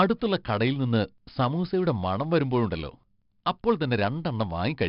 അടുത്തുള്ള കടയിൽ നിന്ന് സമൂസയുടെ മണം വരുമ്പോഴുണ്ടല്ലോ, അപ്പോൾ തന്നെ രണ്ടെണ്ണം വാങ്ങി